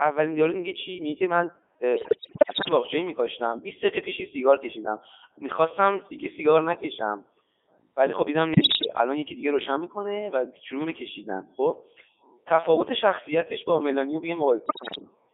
اولین دیالوگ میگه چی میگه که من داشتم باغچه‌ای میکاشتم 20 دقیقه پیش سیگار کشیدم میخواستم دیگه سیگار نکشم ولی خب دیدم نمیشه الان یکی دیگه روشن میکنه و شروع به کشیدن خب تفاوت شخصیتش با ملانیو بیا مقایسه کنیم